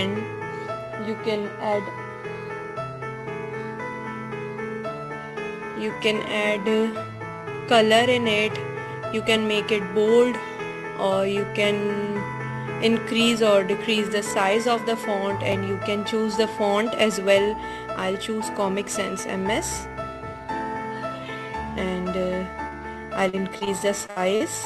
and you can add you can add color in it you can make it bold or you can increase or decrease the size of the font and you can choose the font as well I'll choose Comic Sans MS and uh, I'll increase the size